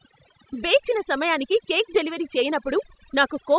baker మాటిచ్చిన సమయానికి cake delivery చేయనప్పుడు నాకు